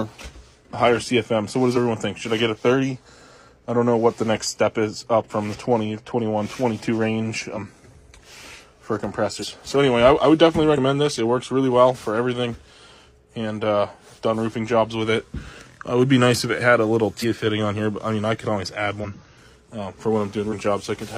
higher CFM. So what does everyone think? Should I get a 30? I don't know what the next step is up from the 20, 21, 22 range um, for compressors. So anyway, I, I, would definitely recommend this. It works really well for everything and uh, done roofing jobs with it. Uh, it would be nice if it had a little T fitting on here, but I mean, I could always add one uh, for when I'm doing jobs, so I could